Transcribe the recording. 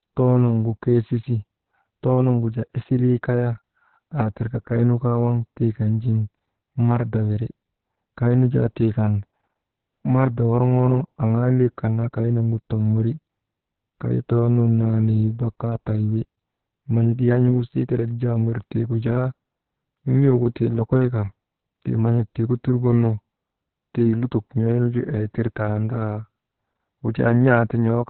too nuŋgu keesisi, too nuŋgu jaa isilii kaya aa tir ka kaynu kaa waŋ tii kan jiŋ marda wiri, kaynu jaa tiikan marda worŋoonu jaa aŋaa niyek kan naa kaynuŋu tommori, kay too nun naa neyi bakkaa taywi. Man̰ik yaak n̰unŋusii kelek jaham wir tiigu jaa n̰ugu tii lokoyka ti man̰ik tiigu turbonnu tii lutok n̰oynuju eey tirtandaa, wujaa n̰aa ti n̰oo